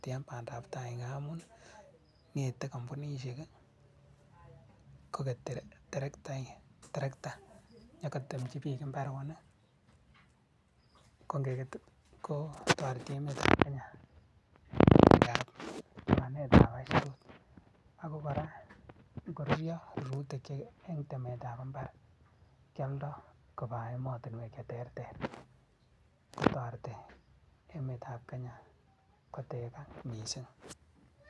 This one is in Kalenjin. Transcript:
en pandaptai ngamun ngetei kompunishek koket terekta nyokotemchi biik mbarenik, kongoket kotoreti emetab Kenya ngap lipanetab aisurut, ako kora ngorurio rurutik en temetab mbar kyoldo kopaa emotinwek cheterter kotoreti emetab Kenya kotekak mising.